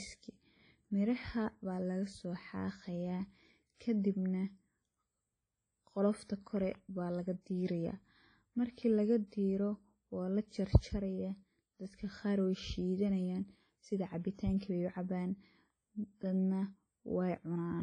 Miraha baa lagasoo xaqayaa, kadibna qolofta kore baa laga dirayaa, marki laga diiro waa la jarjarayaa, dadka qaar wey shidanayaan ,sida cabitaanki bey u cabaan dadna wey cunaana